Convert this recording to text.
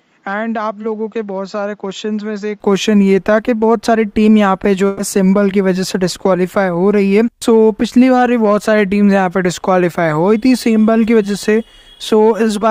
and आप लोगों के बहुत सारे क्वेश्चन में से एक क्वेश्चन ये था कि बहुत सारी टीम यहाँ पे जो है सिंबल की वजह से डिस्कवालीफाई हो रही है सो so, पिछली बार भी बहुत सारी टीम्स यहाँ पे डिस्कवालीफाई हुई थी सिंबल की वजह से सो so, इस बार